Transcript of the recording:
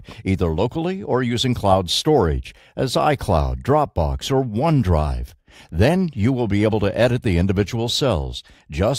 either locally or using cloud storage, as iCloud, Dropbox, or OneDrive. Then you will be able to edit the individual cells, just